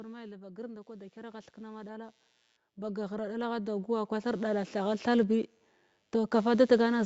mathia bi ba gar nda kwa da kyar aga thekəna ma ɗala ba gaghra ɗala agha da guwa kwathir ɗala-th ɗala thalbi toh kafa da tegana